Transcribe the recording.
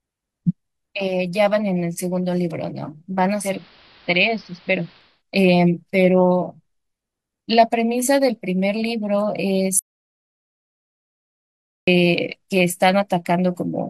Eh, ya van en el segundo libro, ¿no? Van a ser tres, espero. Eh, pero la premisa del primer libro es, eh, que están atacando como